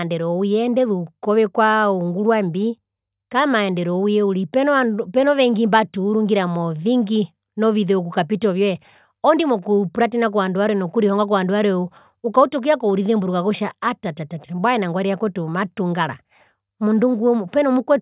wouye tjeenderi kove kwaungurwa mbi, kaamandero wouye uri, peno vengi mbatuurungira movingi novizeu okapita ovyoe, oondi mokupuratena kovandu varwe nokurihonga kovandu varwe ukauta okuya kourizemburuka wokutja ataatatata mbwae nangwari vakwetu matungara omundu ngwi peno mukwetu